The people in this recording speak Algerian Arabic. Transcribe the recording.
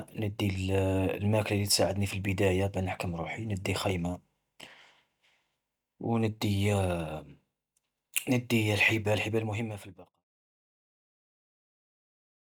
ندي الماكلة اللي تساعدني في البداية ياه نحكم روحي. ندي خيمة، وندي ندي الحبال الحبال مهمة في البقاء، ندي لباس.